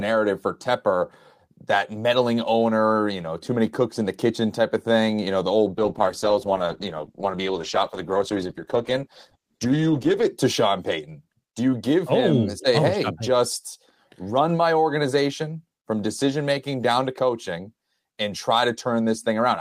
narrative for Tepper, that meddling owner, you know, too many cooks in the kitchen type of thing. You know, the old Bill Parcells want to, you know, want to be able to shop for the groceries if you're cooking. Do you give it to Sean Payton? Do you give oh. him say, oh, hey, just run my organization from decision making down to coaching? and try to turn this thing around.